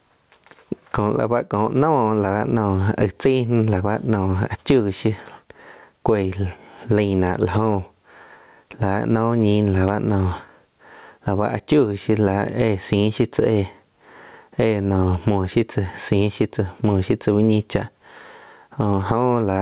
Kóh lah bá ko noh la báh aig chaí áh chiug gi shiu coig lain náh la jóh láh noh ñi nóh la báh nóh la ba achiug gi shiuh eh si shiu tzá, éh noh muoh shiu tzá siih yiu tzá muoh shiu tzá úh ñi cháh jo oh láh